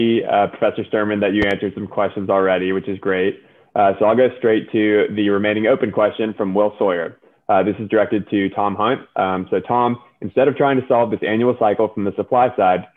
see uh, Professor Sterman that you answered some questions already, which is great. Uh, so I'll go straight to the remaining open question from Will Sawyer. Uh, this is directed to Tom Hunt. Um, so Tom, instead of trying to solve this annual cycle from the supply side,